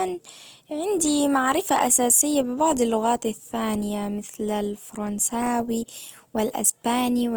عندي معرفة اساسية ببعض اللغات الثانية مثل فرنساوي والاسباني